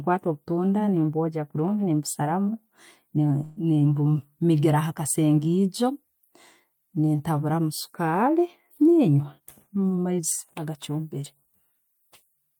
nenkwatta obutunda, nebwongya kurungi, nembusaramu ne'mbumiigiira hakasengeijo, nitabulamu suukali ninywaa omumaizi agachumbiirwe.